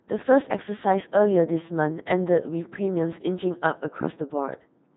the first exercise earlier this month ended with premiums inching up across the board